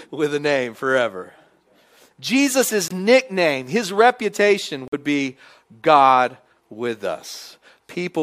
with a name forever. Jesus' nickname, his reputation would be God with us. People